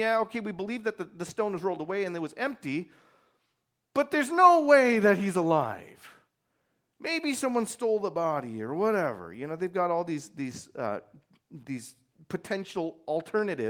yeah, okay, we believe that the, the stone was rolled away and it was empty, but there's no way that he's alive. Maybe someone stole the body or whatever. You know, they've got all these, these, uh, these potential alternatives